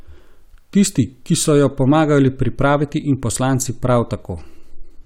Tisti, ki so jo pomagali pripraviti, in poslanci prav tako.